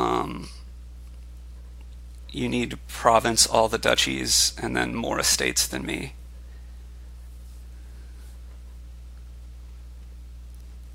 Um, you need province, all the duchies, and then more estates than me.